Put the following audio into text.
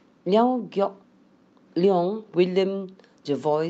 Liew Geok Leong William Jervois